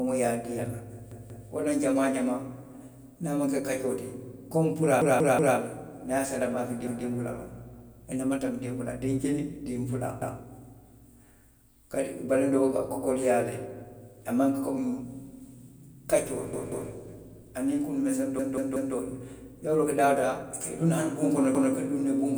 woo moo ye a dii a la. wolaŋ na jamaa jamaa, niŋ a maŋ ke kaccoo ti. komi puraalu. niŋ a siiyata baake, diw fula loŋ. A nene maŋ tanbi diŋ fula la, diŋ kiliŋ, diŋ fula. kaatu i baluundoo ka koleyaa, a maŋ ke komi kaccoo, aniŋ kunu meseŋ doolu. Niŋ a loota daa woo daa. i ka duŋ ne hani buŋo kono. i ka duŋ ne buŋo